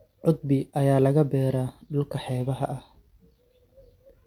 Cudbi ayaa laga beeraa dhulka xeebaha ah.